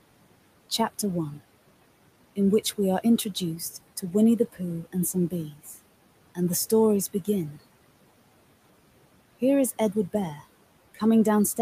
Chapter 1 In which we are introduced to Winnie the Pooh and some bees, and the stories begin. Here is Edward Bear, coming downstairs